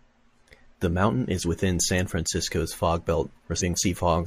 The mountain is within San Francisco's fog belt, receiving fog